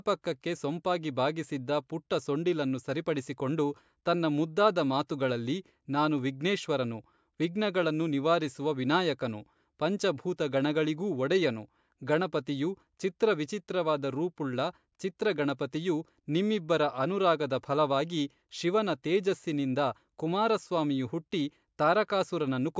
ಎಡಪಕ್ಕಕ್ಕೆ ಸೊಂಪಾಗಿ ಬಾಗಿಸಿದ್ದ ಪುಟ್ಟ ಸೊಂಡಿಲನ್ನು ಸರಿಪಡಿಸಿಕೊಂಡು ತನ್ನ ಮುದ್ದಾದ ಮಾತುಗಳಲ್ಲಿ ನಾನು ವಿಘ್ನೇಶ್ವರನು ವಿಘ್ನಗಳನ್ನು ನಿವಾರಿಸುವ ವಿನಾಯಕನು, ಪಂಚಭೂತಗಣಗಳಿಗೂ ಒಡೆಯನು, ಗಣಪತಿಯು ಚಿತ್ರ ವಿಚಿತ್ರವಾದ ರೂಪುಳ್ಳ ಚಿತ್ರಗಣಪತಿಯು ನಿಮ್ಮಿಬ್ಬರ ಅನುರಾಗದ ಫಲವಾಗಿ ಶಿವನ ತೇಜಸ್ಸಿನಿಂದ ಕುಮಾರ ಸ್ವಾಮಿಯು ಹುಟ್ಟಿ ತಾರಕಾಸುರನನ್ನು